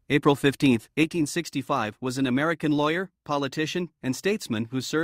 April 15, 1865, was an American lawyer, politician, and statesman who served